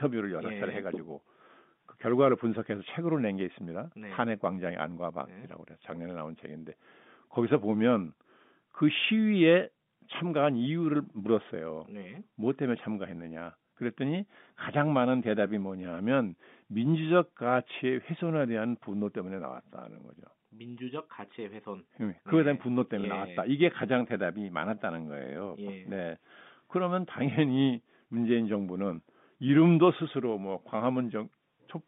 인터뷰를 여러 차례 네. 해가지고 그 결과를 분석해서 책으로 낸 게 있습니다. 네. 탄핵 광장의 안과 밖이라고 네. 그래요 작년에 나온 책인데 거기서 보면 그 시위에 참가한 이유를 물었어요. 네. 무 뭐 때문에 참가했느냐. 그랬더니 가장 많은 대답이 뭐냐 하면 민주적 가치의 훼손에 대한 분노 때문에 나왔다는 거죠. 민주적 가치의 훼손. 네, 그에 대한 네. 분노 때문에 예. 나왔다. 이게 가장 대답이 많았다는 거예요. 예. 네. 그러면 당연히 문재인 정부는 이름도 스스로 뭐 광화문 정, 촛불